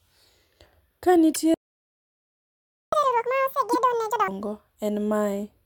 ka nitiere riwruok ma osegedo ne jodongo ,en mae